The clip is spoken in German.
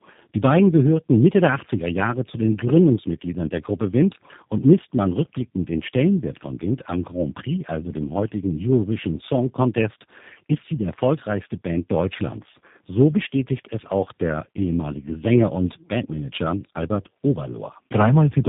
Die beiden gehörten Mitte der 80er Jahre zu den Gründungsmitgliedern der Gruppe Wind und misst man rückblickend den Stellenwert von Wind am Grand Prix, also dem heutigen Eurovision Song Contest, ist sie die erfolgreichste Band Deutschlands. So bestätigt es auch der ehemalige Sänger und Bandmanager Albert Oberlohr. Dreimal für